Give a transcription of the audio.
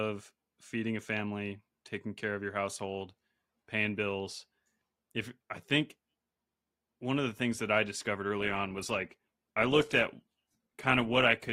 of feeding a family, taking care of your household, paying bills. If I think one of the things that I discovered early on was like I looked at kind of what I could